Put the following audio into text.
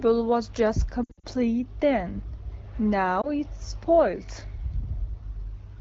was just complete then: now it's spoilt.